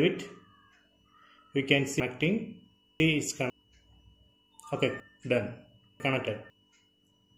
it we can see it's connecting okay connected done